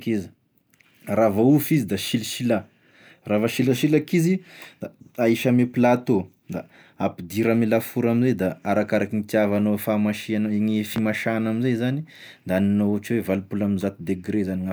eky izy, raha voahofy izy da silasilà, raha voasilasilaky izy da ahisy ame platô da ampidira ame lafaoro amzay izy da arakaraky gn'hitiavanao fahamasign- gny fimasahagny amzay zany da na ohatra hoe valopolo amby zato degre zany